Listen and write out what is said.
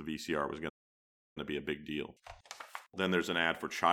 the VCR was going to be a big deal. Then there's an ad for Child